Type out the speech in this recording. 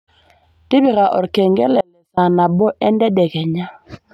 tipika olkengele saa nabo entedekenya